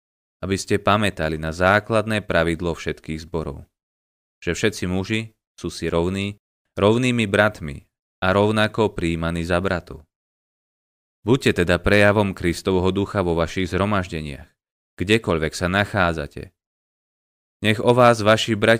aby ste pamätali na základné pravidlo všetkých zborov. Že všetci muži sú si rovní rovnými bratmi a rovnako príjmaní za bratu. Buďte teda prejavom Kristovho ducha vo vašich zhromaždeniach, kdekoľvek sa nachádzate. Nech o vás vaši bratia